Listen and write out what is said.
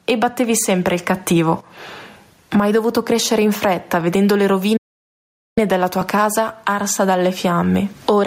e battevi sempre il cattivo. Ma hai dovuto crescere in fretta vedendo le rovine della tua casa arsa dalle fiamme ora